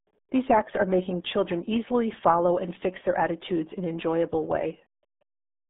These acts are making children easily follow and fix their attitudes in enjoyable way.